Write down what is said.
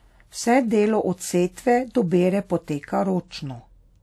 Vse delo od setve do bere poteka ročno.